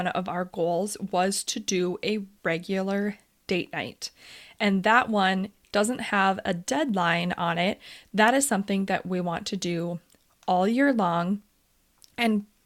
of our goals was to do a regular date night. And that one doesn't have a deadline on it. That is something that we want to do all year long and